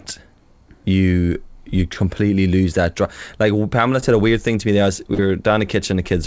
it, you you completely lose that drive. Like Pamela said a weird thing to me. There, we were down in the kitchen, the kids